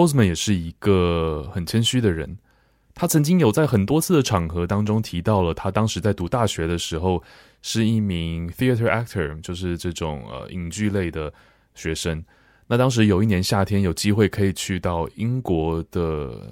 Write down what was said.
Boseman 也是一个很谦虚的人，他曾经有在很多次的场合当中提到了，他当时在读大学的时候是一名 theater actor，就是这种呃影剧类的学生。那当时有一年夏天，有机会可以去到英国的